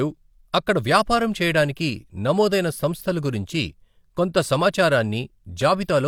అక్కడ వ్యాపారం చేయడానికి నమోదైన సంస్థల గురించి కొంత సమాచారాన్ని జాబితాలో